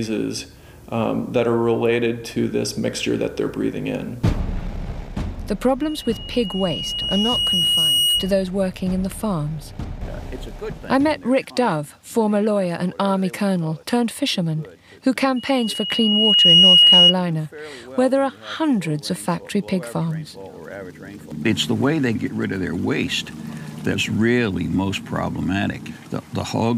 um, that are related to this mixture that they're breathing in. The problems with pig waste are not confined to those working in the farms. I met Rick Dove, former lawyer and Army colonel turned fisherman, who campaigns for clean water in North Carolina, where there are hundreds of factory pig farms average rainfall. It's the way they get rid of their waste that's really most problematic. The, the hogs